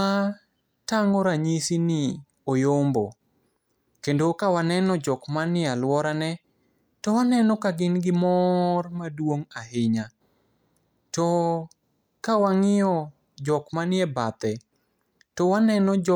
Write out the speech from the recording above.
matang'o ranyisi ni oyombo. Kendo ka waneno jok man e aluorane to waneno ka gin gi mor maduong' ahinya to kawang'iyo jok manie bathe to waneno